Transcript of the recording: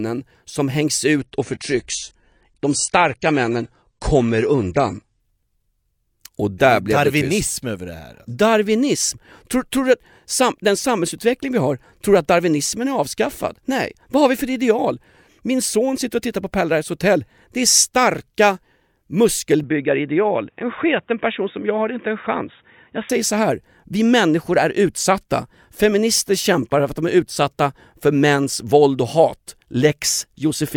som hängs ut och förtrycks. De starka männen kommer undan. Och där blev Darwinism det över det här. Darwinism. Tror, tror du att sam den samhällsutveckling vi har, tror du att darwinismen är avskaffad? Nej. Vad har vi för ideal? Min son sitter och tittar på Paradise Hotel. Det är starka muskelbyggarideal. En sketen person som jag har inte en chans. Jag säger så här, vi människor är utsatta. Feminister kämpar för att de är utsatta för mäns våld och hat. Lex Josefin